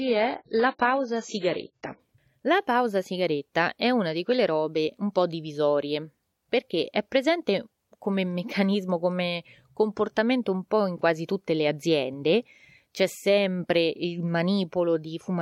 è la pausa sigaretta. La pausa sigaretta è una di quelle robe un po' divisorie, perché è presente come meccanismo, come comportamento un po' in quasi tutte le aziende. C'è sempre il manipolo di